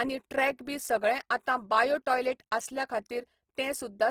आनी ट्रॅक बी सगळें आतां बायो टॉयलेट आसल्या खातीर ते सुद्दां